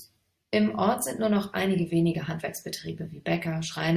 Im Ort sind nur noch einige wenige Handwerksbetriebe wie Bäcker, Schreiner